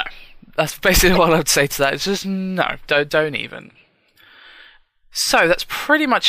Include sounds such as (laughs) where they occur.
That's basically (laughs) what I would say to that. It's just no, don't, don't even. So that's pretty much